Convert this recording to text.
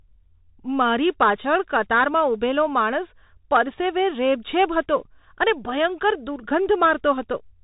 મારી પાછળ કતારમાં ઊભેલો માણસ પરસેવે રેબઝેબ હતો અને ભયંકર દુર્ગંધ મારતો હતો.